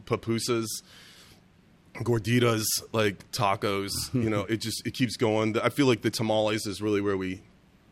pupusas gorditas, like tacos. you know, it just it keeps going. I feel like the tamales is really where we